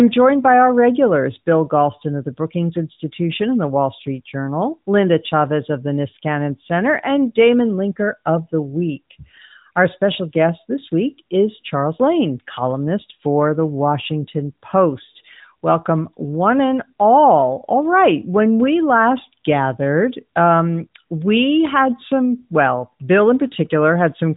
joined by our regulars, Bill Galston of the Brookings Institution and the Wall Street Journal, Linda Chavez of the Niskanen Center, and Damon Linker of The Week. Our special guest this week is Charles Lane, columnist for the Washington Post. Welcome, one and all. All right. When we last gathered, um, we had some, well, Bill in particular had some